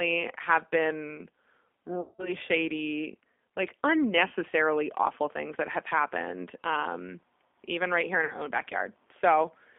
have been really shady, like unnecessarily awful things that have happened, um, even right here in own backyard. So,